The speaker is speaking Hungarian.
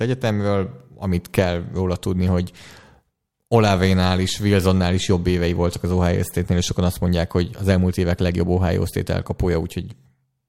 Egyetemről, amit kell róla tudni, hogy Olavénál is, Wilsonnál is jobb évei voltak az Ohio State-nél, és sokan azt mondják, hogy az elmúlt évek legjobb Ohio State elkapója, úgyhogy